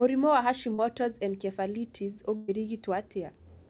Mũrimũ wa Hashimoto's encephalitis ũngĩrigituo atĩa?